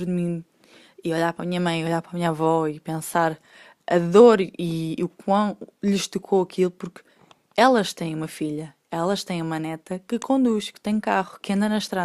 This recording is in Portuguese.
de mim e olhar para a minha mãe, olhar para a minha avó e pensar a dor e o quão lhes tocou aquilo, porque elas têm uma filha, elas têm uma neta que conduz, que tem carro, que anda na estrada